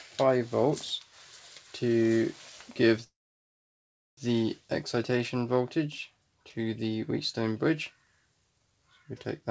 5 volts to give the excitation voltage to the Wheatstone bridge. So we take